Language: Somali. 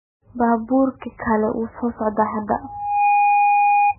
Baburka kal uu socta hada.